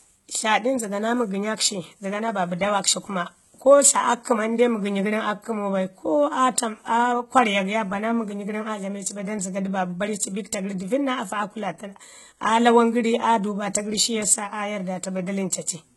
Tlaadun zəga naa məgənyak shi zəga naa babu dawak shi kuma, ko tla a kkəma in dai məgənyi gəri nən aa kkəmau ba, ko aa tam aa kwaryak ya bana məgənyi gənən aa dlame ci bai don gəga du babu bani ci bikta gəri dəviɗ naa afa aa kulata, aa lawan gəri aa duubata gəri shi yasa aa yamrda ta bai da linca ci ci.